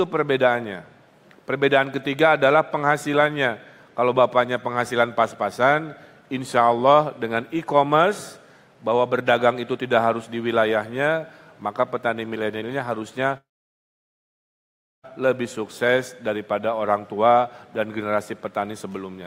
perbedaannya. Perbedaan ketiga adalah penghasilannya. Kalau bapaknya penghasilan pas-pasan, insya Allah dengan e-commerce, bahwa berdagang itu tidak harus di wilayahnya, maka petani milenialnya harusnya lebih sukses daripada orang tua dan generasi petani sebelumnya.